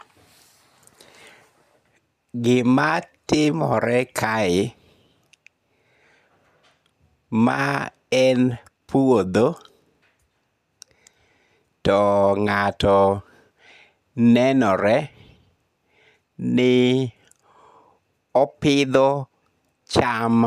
Gimatimore kae, ma en puotho to nga'to nenore ni opitho cham